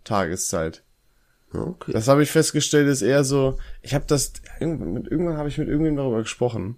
Tageszeit. Okay. Das habe ich festgestellt, ist eher so, ich habe das, irgendwann habe ich mit irgendwem darüber gesprochen